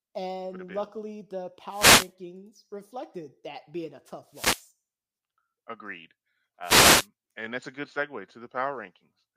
And luckily, the power rankings reflected that being a tough loss. Agreed. Um, and that's a good segue to the power rankings,